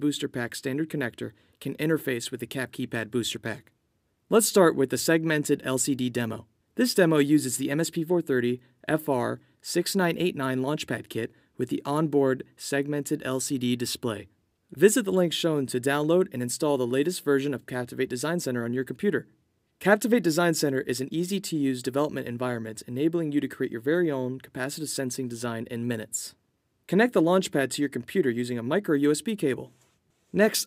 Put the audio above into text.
booster pack standard connector can interface with the CAP keypad booster pack. Let's start with the segmented LCD demo. This demo uses the MSP430 FR6989 Launchpad kit with the onboard segmented LCD display. Visit the link shown to download and install the latest version of Captivate Design Center on your computer. Captivate Design Center is an easy-to-use development environment enabling you to create your very own capacitive sensing design in minutes. Connect the Launchpad to your computer using a micro USB cable. Next,